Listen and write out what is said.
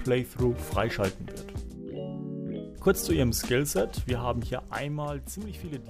Playthrough freischalten wird. Kurz zu ihrem Skillset. Wir haben hier einmal ziemlich viele